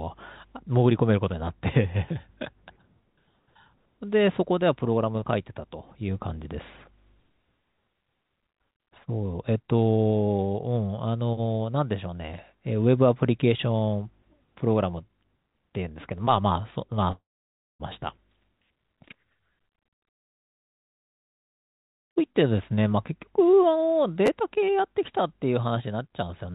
う、潜り込めることになって で、そこではプログラム書いてたという感じです。そう、えっと、うん、あの、なんでしょうね。えー、ウェブアプリケーションプログラムっていうんですけど、まあまあ、そ、まあ、ました。といってですね、まあ、結局、あの、データ系やってきたっていう話になっちゃうんですよ